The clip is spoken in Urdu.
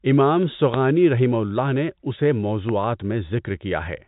امام صغانی رحمہ اللہ نے اسے موضوعات میں ذکر کیا ہے۔